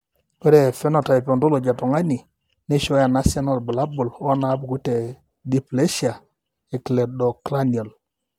ore ephenotype ontology etung'ani neishooyo enasiana oorbulabul onaapuku tedysplasia ecleidocranial.